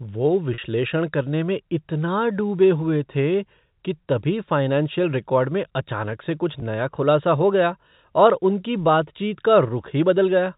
वो विश्लेषण करने में इतना डूबे हुए थे कि तभी फ़ाइनेंशियल रिकॉर्ड में अचानक से कुछ नया खुलासा हो गया और उनकी बातचीत का रुख ही बदल गया।